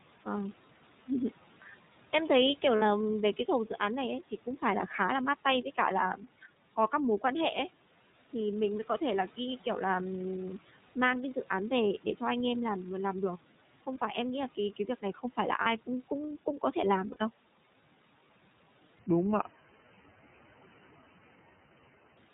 ờ. Em thấy kiểu là về cái thầu dự án này ấy, thì cũng phải là khá là mát tay với cả là có các mối quan hệ ấy. Thì mình mới có thể là cái kiểu là ừm, mang cái dự án về để cho anh em làm làm được. Không phải em nghĩ là cái cái việc này không phải là ai cũng cũng cũng có thể làm được đâu. Đúng không ạ?